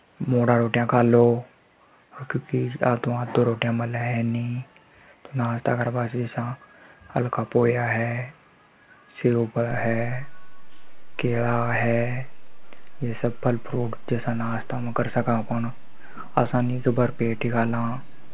मोड़ा खालों। नाश्ता में पोहा हे फल फ्रूट असा की चीजा नाश्ता में कर सका। नाश्तो असा नी के भई भर पेट खा